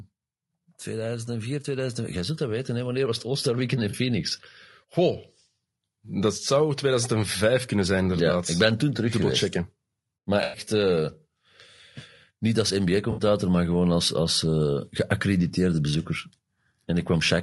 2004, 2005, jij zult dat weten, hè, wanneer was het All-Star Weekend in Phoenix? Goh, dat zou 2005 kunnen zijn inderdaad. ik ben toen terug geweest. checken. Maar echt... Eh, niet als NBA-commentator, maar gewoon als, als eh, geaccrediteerde bezoeker. En ik kwam Shaq